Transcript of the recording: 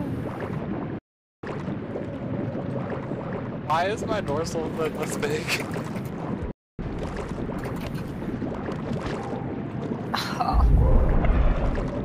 Why is my dorsal fin this big? Oh.